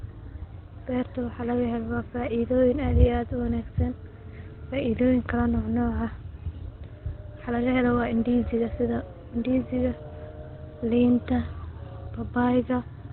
beerta waxa laga helo waa faidooyin aad iyo aad uwanagsan, faidooyin kala nooc nooc ah, waxa laga helo sida ndiziga, liinta, babaayga,